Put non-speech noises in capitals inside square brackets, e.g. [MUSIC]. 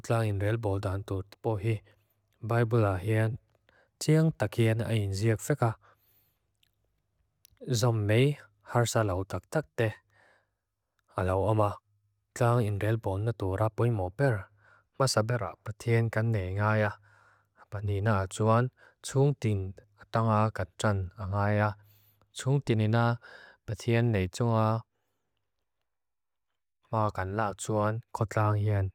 Kotla inrelboldante tupohi. [HESITATION] Baibulahian, tsiang takian ainziak feka. [HESITATION] Zong me har salau tak tak te. [HESITATION] Alau ema, Kotla inrelboldante rapui mo pera. Masa pera patien kan nehi nga ya. [HESITATION] Apanina atuan, tsuhunk tin tanga katan anga ya. Tsuhunk tinina, patien nei zonga. [HESITATION] Ma kan lak atuan, Kotla angian.